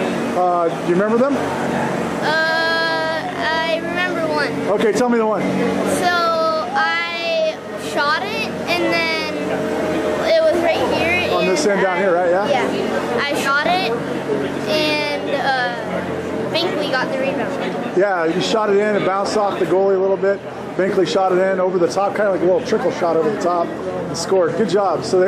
Uh, do you remember them? Uh, I remember one. Okay, tell me the one. So I shot it, and then it was right here. On oh, this end down I, here, right? Yeah. Yeah. I shot it, and uh, we got the rebound. Yeah, you shot it in. It bounced off the goalie a little bit. Binkley shot it in over the top, kind of like a little trickle shot over the top, and scored. Good job. So they,